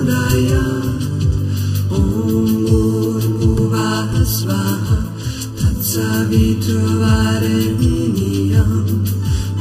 Shobhaya Om Bhurbhuva Svaha Tatsaviturvareminiyam